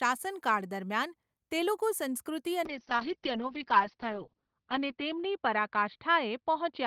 શાસનકાળ દરમિયાન, તેલુગુ સંસ્કૃતિ અને સાહિત્યનો વિકાસ થયો અને તેમની પરાકાષ્ઠાએ પહોંચ્યા